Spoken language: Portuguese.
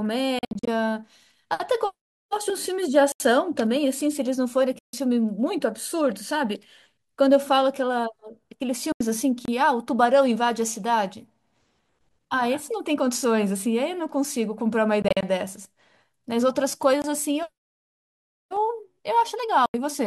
comédia, até go- gosto de uns filmes de ação também, assim, se eles não forem aqueles filmes muito absurdos, sabe? Quando eu falo aquela, aqueles filmes assim que, ah, o tubarão invade a cidade. Ah, esse não tem condições, assim, eu não consigo comprar uma ideia dessas. Mas outras coisas, assim, eu, eu, eu acho legal. E você?